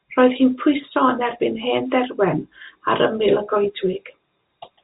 Roedd hi'n pwyso yn erbyn hen dderwen ar ymyl y goedwig.